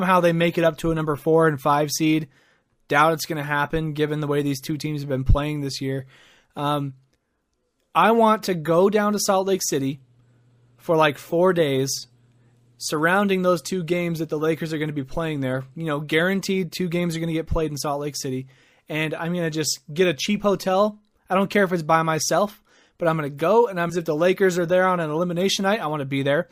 somehow they make it up to a number four and five seed. Doubt it's going to happen given the way these two teams have been playing this year. Um, I want to go down to Salt Lake City for like four days surrounding those two games that the Lakers are going to be playing there. You know, guaranteed two games are going to get played in Salt Lake City. And I'm going to just get a cheap hotel I don't care if it's by myself, but I'm going to go and I'm if the Lakers are there on an elimination night, I want to be there.